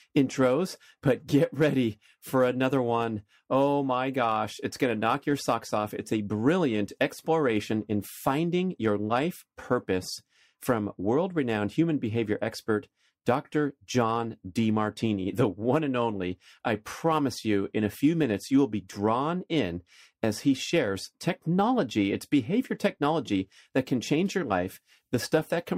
intros, but get ready for another one. Oh my gosh, it's going to knock your socks off. It's a brilliant exploration in finding your life purpose from world renowned human behavior expert. Dr. John Demartini, the one and only. I promise you, in a few minutes, you will be drawn in as he shares technology. It's behavior technology that can change your life the stuff that